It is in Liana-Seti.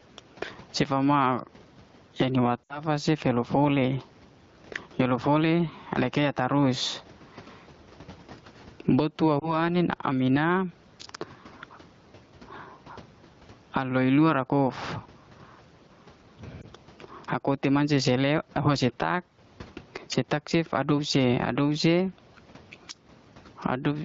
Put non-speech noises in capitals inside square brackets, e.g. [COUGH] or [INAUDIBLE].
sefa ma eni wa tafa cef lifole, ye lu fole ale kela tarus. bot'tuahua ai'nin amin a [HESITATION] aloy rua rakof [NOISE] ako te mance seleuw ahoa setak setak cef ado se. ado se ado. [HESITATION]